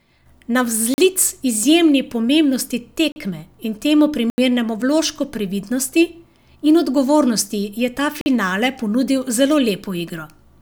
Navzlic izjemni pomembnosti tekme in temu primernemu vložku previdnosti in odgovornosti je ta finale ponudil zelo lepo igro.